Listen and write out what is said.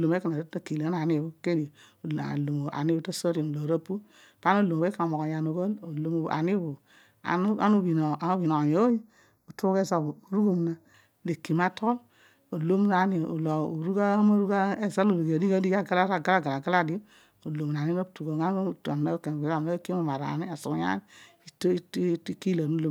oloom obho ekona ta tueni akiilan ani bho ani bho ta soorom loor opu, pana olom bho ekona omeghonyan oghol ana ubhin oong ooy. Ne kunughiom na olo olaima atol, olo orugh amorugh olo ezo ologhi adigh adigh olo rugh agola gala gala dio kamem kamem ami nanogho marani ikiom ami nakiom a asughu yaan